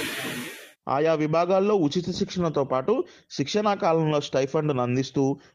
ఆయా విభాగాల్లో ఉచిత శిక్షణతో పాటు శిక్షణా కాలంలో స్టైఫండ్ను అందిస్తూ